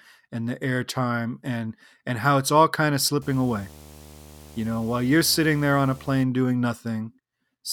and the airtime and and how it's all kind of slipping away. You know, while you're sitting there on a plane doing nothing,